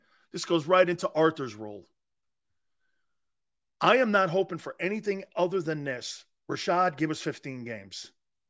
This goes right into Arthur's role. I am not hoping for anything other than this. Rashad, give us 15 games.